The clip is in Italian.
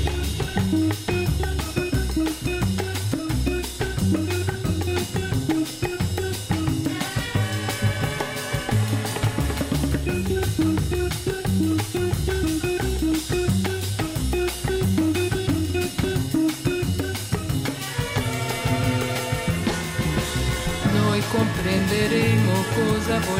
comprenderemo cosa vuole